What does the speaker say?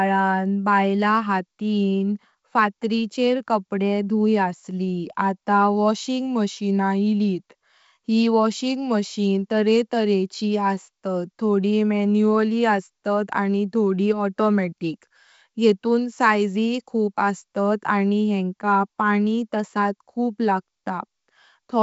काळान बैला हातिन फाटरी चेर कपडे धुई असलि आता वॉशिंग मशीन इलित। ही वॉशिंग मशीन तारे तारे ची अस्तात थोडी मॅन्युअली आनी थोडी ऑटोमॅटिक। येतून साइज खूप अस्तात आनी येनका पाणीय तसात खूप लागत।